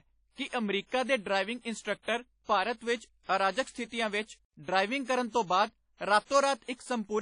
ਕਿ ਅਮਰੀਕਾ ਦੇ driving instructor Bharat ਵਿੱਚ ਅਰਾਜਕ ਸਥਿਤੀਆਂ ਵਿੱਚ ਡਰਾਈਵਿੰਗ ਕਰਨ ਤੋਂ ਬਾਅਦ ਰਾਤੋ ਰਾਤ ਇੱਕ ਸੰਪੂਰਨ